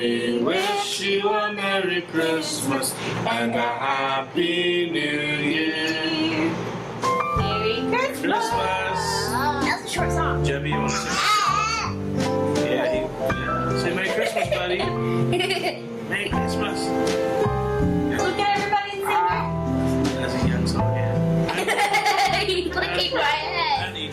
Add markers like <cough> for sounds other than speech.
We wish you a Merry Christmas and a Happy New Year. Merry Christmas! That That's a short song. Jebby, you want to sing? Ah. yeah, he, yeah. Say Merry Christmas, buddy. <laughs> Merry Christmas. Look at everybody singing. Ah, that's a young soul yeah. you keep quiet.